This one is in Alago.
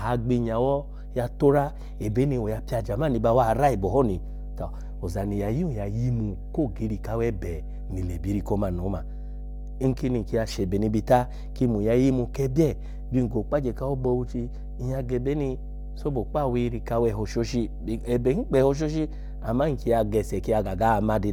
agbi inyawo atora ebeni oya pya ajama ni bawa ra ebe ho ni ta ozani ya yun yimu ko gi iri ka awebe ni le byi iri ko omani oma. Nkini nmun nyya shebeni bita, ki mun nyya yimu ke ebye byun go okpa gye ko bauchi, nyya gebe ni sobo kpi iri kaweho shoshi, eben hin gbeho shoshi ama nki ya gese kya ga ma